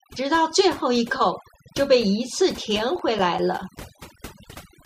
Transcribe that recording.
直到最後一口就被一次甜回來了